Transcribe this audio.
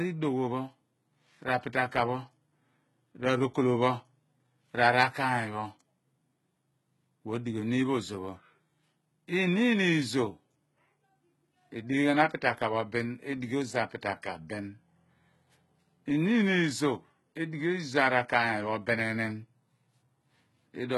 idowo pho r'arakaany pho r'arokolo pho r'arakaany pho ku od oghi oniin pho ozo pho en iniin iizo redighi ghan apitaka pho bin redighi ozo apitaka bin iniia iizo, edighi iizo arakaany bininin telmon